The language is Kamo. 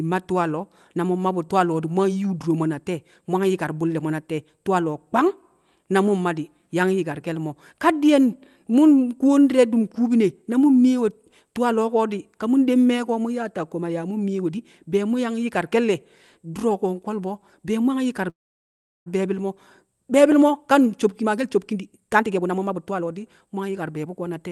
ma tu̱u̱ a lo̱o̱. Na mu̱ mma bu̱ tu̱u̱ a lo̱o̱ di̱, mu̱ yang yuu dure mo̱ na te̱e̱? Mu̱ yang yi̱kar bu̱lle̱ mo̱ na te̱e̱?. Tu̱u̱ a lo̱o̱ kwang, na mu̱ mma di̱ yang yi̱karke̱l mo̱. Ka di̱yẹn mu̱ nkuwo ndi̱re̱ dum kukune, na mu̱ mmiyewe tu̱u̱ a lo̱o̱ ko̱ di̱, ka mu̱ nde me̱e̱ ko̱ di̱ nyaata koma be̱e̱ mu̱ mmiyewe di̱, mu̱ yang yi̱karke̱le̱ du̱ro̱ ko̱ nko̱l bu̱ o̱, be̱e̱ mu̱ yang yi̱kar be̱e̱bi̱l mo̱, be̱e̱bi̱l mo̱ ka nkam sobkin, ka mmaake̱l sobkin di̱, kanti̱ ke̱ bu̱, na mu̱ mma bu̱ tu̱u̱ a lo̱o̱ di, mu̱ yang yi̱kar be̱e̱bu̱ ko̱ na te̱e̱?